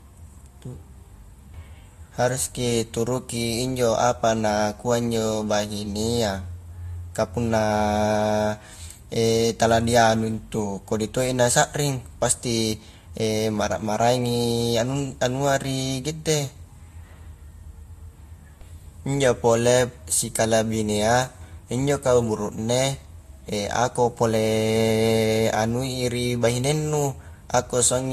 haruski turuki injo apa na kua injo bahinea ka punna tala di anu intu kodi toi nasakring pasti mara-maraingi anu-anua ri gitte, injo pole sikalabinea injo kau burune ako pole anui ri bahinengnu ako suangi